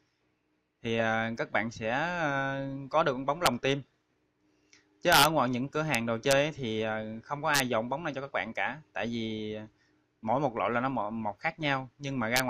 thì ờ, các bạn sẽ ờ, có được con bóng lòng tim chứ ở ngoài những cửa hàng đồ chơi thì không có ai dọn bóng này cho các bạn cả tại vì mỗi một loại là nó một, khác nhau nhưng mà ra ngoài